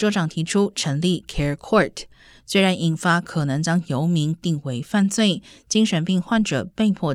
州长提出成立 Care Court，虽然引发可能将游民定为犯罪、精神病患者被迫